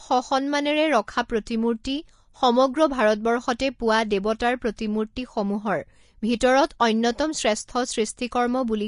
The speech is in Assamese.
স সন্মানেৰে ৰখা প্ৰতিমূৰ্তি সমগ্ৰ ভাৰতবৰ্ষতে পোৱা দেৱতাৰ প্ৰতিমূৰ্তিসমূহৰ ভিতৰত অন্যতম শ্ৰেষ্ঠ সৃষ্টিকৰ্ম বুলি